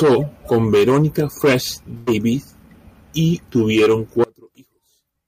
casó con Verónica French-Davis y tuvieron cuatro hijos.